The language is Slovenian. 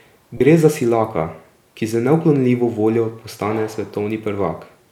Gre za silaka, ki z neuklonljivo voljo postane svetovni prvak.